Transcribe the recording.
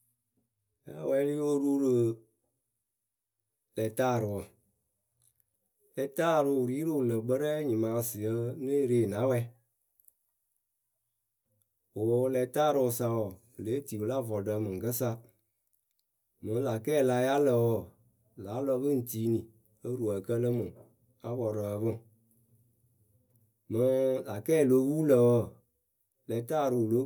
Ya wɛɛlɩ yo ru rɨ lɛtaarɨwǝ. Lɛtaarɨʊ wɨ ri rɨ wɨlǝkpɨrɛ nyɩmaasɩyǝǝ ŋ née re na wɛ.,ŋwɨ lɛtaarɨwɨsa wɔɔ, pɨ lée tii wɨla vɔɔɖǝ mɨŋkɨsa Mɨŋ lä kɛɛ la ya lǝ wɔɔ, pɨ la lɔ pɨ ŋ tiini, óo ruu ǝ kǝlɨ mɨ ŋwɨ, áa pɔrʊ ǝ pɨ ŋwʊ. Mɨŋ lä kɛɛ lo wu lǝ̈ wɔɔ, lɛtaarɨʊ wɨ lóo